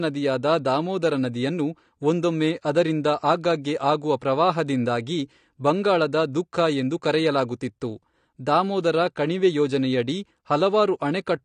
ಉಪನದಿಯಾದ ದಾಮೋದರ ನದಿಯನ್ನು, ಒಂದೊಮ್ಮೆ, ಅದರಿಂದ ಆಗಾಗ್ಗೆ ಆಗುವ ಪ್ರವಾಹದಿಂದಾಗಿ, ಬಂಗಾಳದ ದುಃಖ ಎಂದು ಕರೆಯಲಾಗುತ್ತಿತ್ತು, ದಾಮೋದರ ಕಣಿವೆ ಯೋಜನೆಯಡಿ ಹಲವಾರು